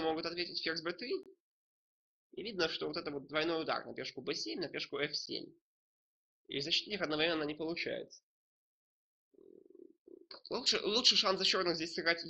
могут ответить ферзь b3, и видно, что вот это вот двойной удар на пешку b7, на пешку f7. И защитить их одновременно не получается. Лучше, лучший шанс за черных здесь сыграть